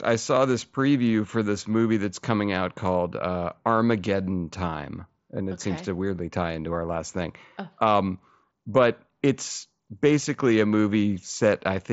I saw this preview for this movie that's coming out called uh, Armageddon Time. And it okay. seems to weirdly tie into our last thing. Oh. Um, but it's basically a movie set, I